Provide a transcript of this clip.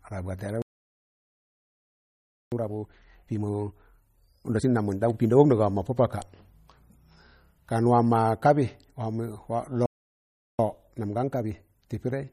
rap ga tẹrem rabụ pịmọ nlọsịn nam mọnda pịm da wọknọ ga waam mọ pọ paka kan waam ma kabị lọ nam gan kabị loo tị pụdaị